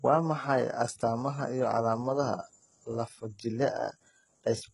Waa maxay astaamaha iyo calaamadaha lafo-jileeca